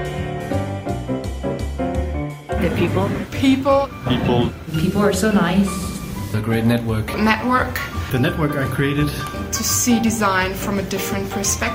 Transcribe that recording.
The people. People. People. People are so nice. A great network. Network. The network I created. To see design from a different perspective.